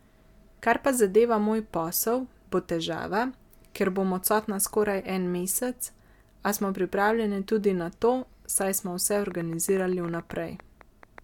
Kar pa zadeva moj posel, bo težava, ker bom odsotna skoraj en mesec, a smo pripravljeni tudi na to, saj smo vse organizirali vnaprej.